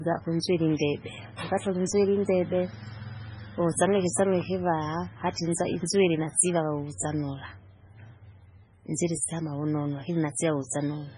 kunza- kunswili indebe, ungati unzwiri indebe, unzanwi ikisanwi ikivaha hata inza- inzwiri natsila wauzanula, inziri isama vunonu lakini nasya uzanula,